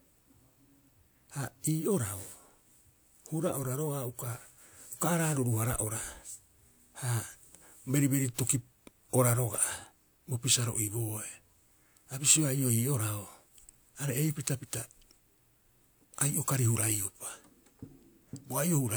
ha ii orao hura ora roga'a uka, uka araaruruhara ora. Ha beriberi toki ora roga'a, bo pisaro ibooe. A bisioea ii'oo ii orao, Are'eipita pita ai'o kari huraaiupa bo ai'o a